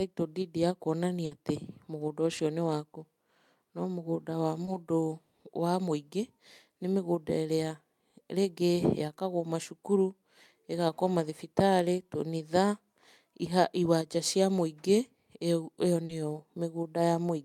Title Deed ya kuonania atĩ, mũgũnda ũcio nĩ waku no mũgũnda wa mũndũ mũingĩ nĩ mĩgũnda ĩrĩa rĩngĩ yakagwo macukuru, ĩgakwo mathibitarĩ, tũnitha, iwanja cia mũingĩ ĩyo nĩyo iwanja cia mũingĩ.